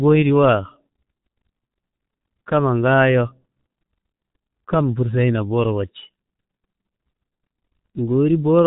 boyediwa, kamma ngaayo kam bursayina bo walci. Gori bo